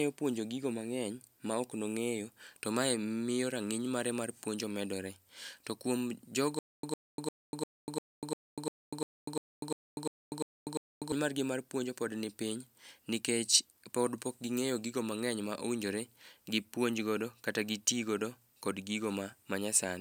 puonjo gigo mang'eny ma ok nong'eyo to mae miyo rang'iny mare mar puonjo medore. To kuom margi mar puonjo pod nipiny, nikech pod pok ging'eyo gigo mang'eny ma owinjore gipuonj godo kata giti godo kod gigo ma manyasani